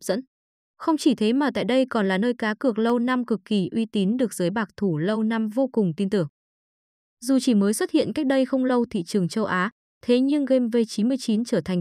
dẫn. Không chỉ thế mà tại đây còn là nơi cá cược lâu năm cực kỳ uy tín được giới bạc thủ lâu năm vô cùng tin tưởng. Dù chỉ mới xuất hiện cách đây không lâu thị trường châu Á, thế nhưng game V99 trở thành